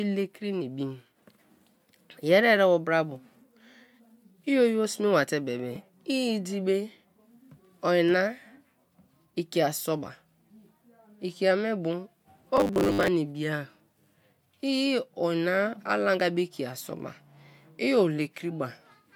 lekri na ibim yeri ere bo bra bo, i oyibo sme ba te bebe idibe ona ikia so ba ikia me bu ogbolo na naibi ai ona alagan be ikia so bai o lekri ba